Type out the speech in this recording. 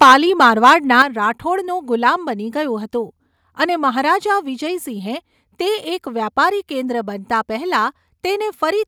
પાલી મારવાડના રાઠોડનું ગુલામ બની ગયું હતું અને મહારાજા વિજયસિંહે તે એક વ્યાપારી કેન્દ્ર બનતાં પહેલાં તેને ફરીથી